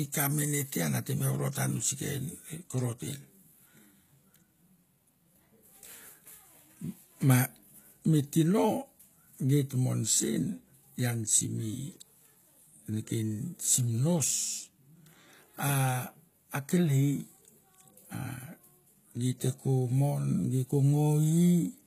ka mene te ian ate me vorotan no sike korot en. Ma mi tino geit mon sen ian simi neken sim nos a akelei a geit te ko mon, gei ko ngo ei,